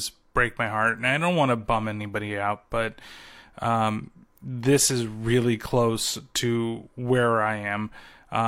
break my heart, and I don't want to bum anybody out, but um, this is really close to where I am,